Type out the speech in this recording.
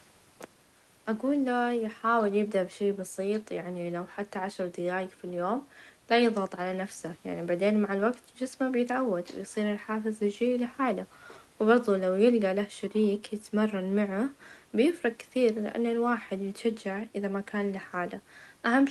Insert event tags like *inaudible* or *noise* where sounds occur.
أفظل أسمع الموسيقى العصرية؛ لإنها تعكس التوجيهات الحالية وتعتبر *noise* عن مشاعر وتجارب الناس في الوقت -ال- الحالي، كمان تقدر تجمع بين أنماط موسيقية مختلفة، وتضيف لمسات جديدة، يعني خذيها مثيرة، ومتنوعة، لكن أحيانًا استمتع بالموسيقى الكلاسيكية